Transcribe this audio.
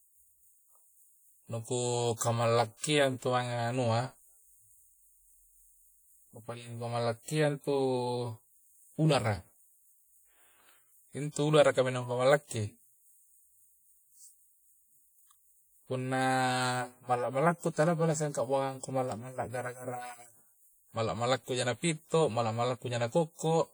nangku kamallakiang intu mange nu anua nu nangku kamallakiang intu ulara intu ulara kamenangkumallaki punna malla-malla ku tarea pole sangka bongangku ku malla-malla gara-agara malla-mallaku ja na pip to malla-mallaku ja na kokko'